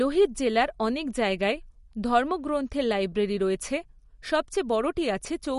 লোহিত জেলার অনেক জায়গায় ধর্মগ্রন্থের লাইব্রেরি রয়েছে, সবচেয়ে বড়টি আছে